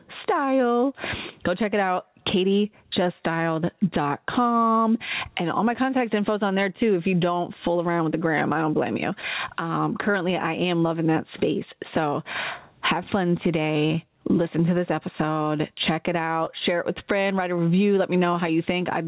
style. Go check it out. KatieJustStyled.com. And all my contact info is on there too. If you don't fool around with the gram, I don't blame you. Um, currently, I am loving that space. So have fun today listen to this episode, check it out, share it with a friend, write a review, let me know how you think. I'd